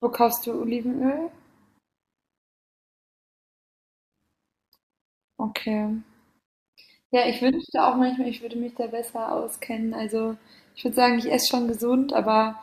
Wo kaufst du Olivenöl? Okay. Ja, ich wünschte auch manchmal, ich würde mich da besser auskennen. Also ich würde sagen, ich esse schon gesund, aber